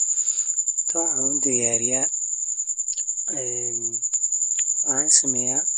Xilibka iyo baradada macaan waa isku-dar